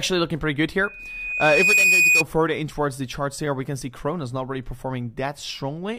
actually looking pretty good here. Uh, if we're then going to go further in towards the charts here, we can see Cronos not really performing that strongly.